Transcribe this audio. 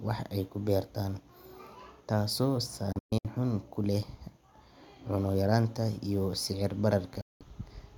wax ay ku beertaan, taasoo saameyn xun ku leh cunno yaraanta iyo sicir bararka.